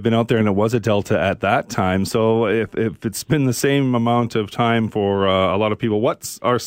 been out there, and it was a delta at that time. So, if, if it's been the same amount of time for uh, a lot of people, what are